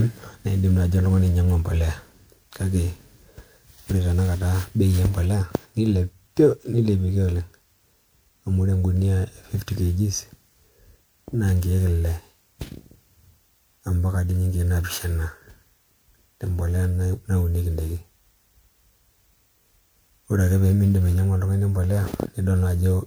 naa in'dim nai oltung'ani ainyang'u embolea kake ore tenekata bei embolea nilepieki oleng amu ore engunuyia e 50kg naa inkiek ile ombaka dii ninye nkiek naapishana embolea nai nauniek in'daiki Orake piimin'dim oltung'ani ainyang'u imbolea nidol naa ajo